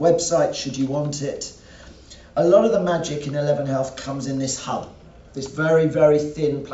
website should you want it. A lot of the magic in 11 Health comes in this hub, this very, very thin